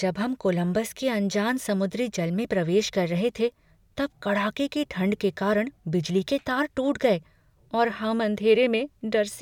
जब हम कोलंबस के अनजान समुद्री जल में प्रवेश कर रहे थे तब कड़ाके की ठंड के कारण बिजली के तार टूट गए और हम अंधेरे में डर से